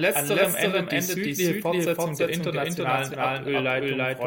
An Letzterem endet die südliche Fortsetzung der internationalen Erdölleitung